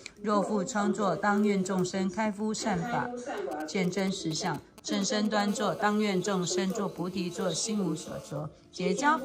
若复创作，当愿众生开敷善法，见真实相。正身端坐，当愿众生做菩提坐，心无所着，结交